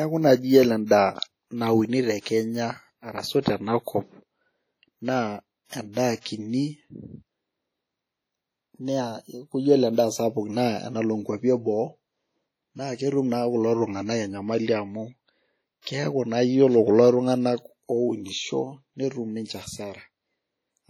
naaji iyiolo edaa, nauni te kenya arashu tena kop, naa. edaa kini neaa iyiolo edaa sapuk naa enalo nkuapi eboo, naa ketum naa kulo tunganak enyamali amu, keeku naa iyiolo kulo tunganak ounisho. netum ninche asara.